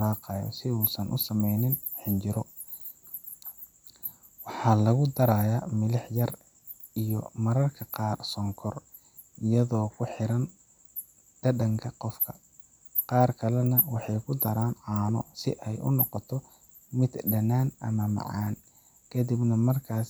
walaaqayo si uusan u samaynin xinjiro. Waxaa lagu darayaa milix yar iyo mararka qaar sonkor, iyadoo ku xiran dhadhanka qofka. Qaar kalena waxay ku daraan caano si ay u noqoto mid dhanaan ama macaan. Kadib marka ay